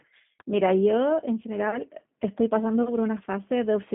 Mira, yo en general estoy pasando por una fase de